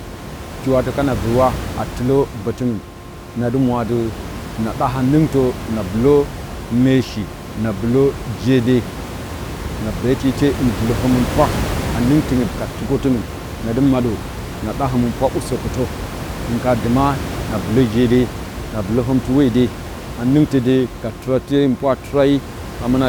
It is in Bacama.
kyiwatə kana vɨrwa, a tɨlə bətɨngɨn na dɨ mwa adɨ na da hanɨngtə, na bɨlə meeshi, na bɨlə je de, na beetɨ ite hɨ bɨlə həmɨnpwa hanɨngtɨ ngɨn ka tukwo tɨngɨn nadɨ maɗə na ɗa həmɨnpwa usəkətə hɨn kana dɨma na bɨlə je de, na həmtɨ hwode hanɨng tɨ de, ka tɨra te həmɨnpwa a tɨrari a mɨna